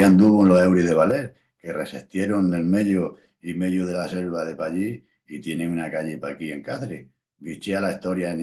anduvun los euris de Baler, que ressestierun nel meyu i meyu dela selva de pallí i tienin una calli paquí en Caçris. Bichea la estoria en